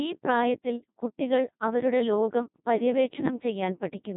ഈ പ്രായത്തിൽ, കുട്ടികൾ അവരുടെ ലോകം പര്യവേക്ഷണം ചെയ്യാൻ പഠിക്കുന്നു.